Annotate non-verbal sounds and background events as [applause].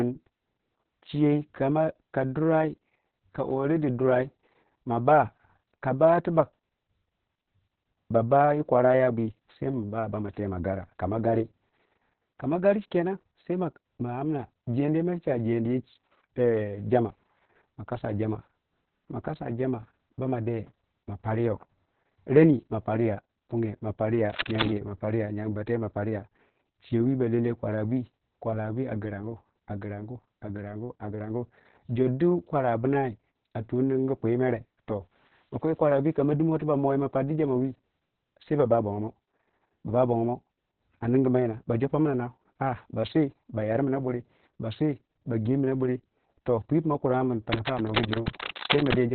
chiyei ka dira ka already dirai batu mak ba ba yi kwaraya bwi ma tai ma gara ka magari kenen jeniye che jeniye, jama makasa jama ba ma parya rennu ma parya funge yenguyei ma parya yangu bate ma parya. chiyowi ballei kwara bu agiragu agragu agragu agiragu jordi kwara binna a tu nugu pyi [unintelligible] mere toh makwe [noise] kwaro bwu mo wu ma di jaima wi [unintelligible] sai baba abogomo [noise] aningumo yina ba jo fammina nyina basui ba yar muna buri ba sui ba [noise] yarmino buri toh pipu ma kuranuwai [noise] mer min pina pa anu gu junne [unintelligible] sai ma de